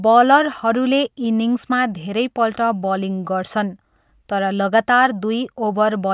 बलरहरूले इनिङ्समा धेरैपल्ट बलिङ गर्छन् तर लगातार दुई ओभर